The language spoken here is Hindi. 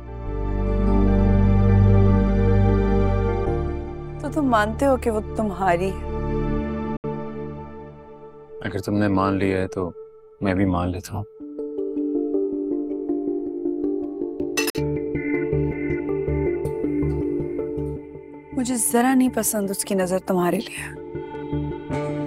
तो तुम मानते हो कि वो तुम्हारी है अगर तुमने मान लिया है तो मैं भी मान लेता हूँ मुझे जरा नहीं पसंद उसकी नजर तुम्हारे लिए